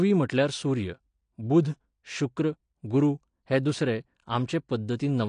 रवी म्हटल्यार सुर्य, बुध, शुक्र, गुरू हे दुसरे, आमचे पद्दतीन